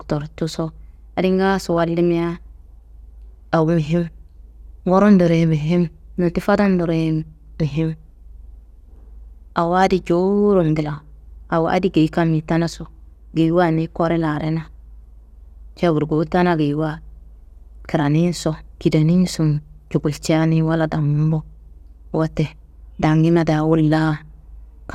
doktortuso, adi ngaaso walima awo muhim, ngurondoro ye muhim, nondi fadandoro ye muhim. Awo adi jowuro ngla, awo adi geyi kammi tenaso geyiwa ni kore larena, ca burgowu tena geyiwa kraninso, kideninso cu gulja niyi wala dangumbu. Wote dangima daa wolla